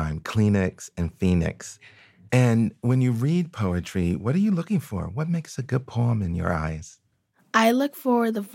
rhyme Kleenex and Phoenix. And when you read poetry, what are you looking for? What makes a good poem in your eyes? I look for the